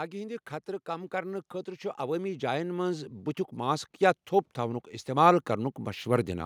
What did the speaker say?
لاگہِ ہندِ خطرٕ کم کرنہٕ خٲطرٕ چُھ عوٲمی جاین منٛز بٕتھیُک ماسٕک یا تھو٘پ تھاونُک اِستعمال کرنُک مشوَرٕ دِنہٕ